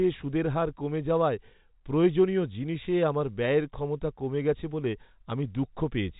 সুদের হার কমে যাওয়ায় প্রয়োজনীয় জিনিসে আমার ব্যয়ের ক্ষমতা কমে গেছে বলে আমি দুঃখ পেয়েছি।